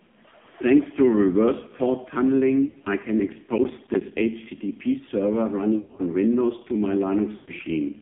Thanks to reverse port tunneling, I can expose this HTTP server running on Windows to my Linux machine.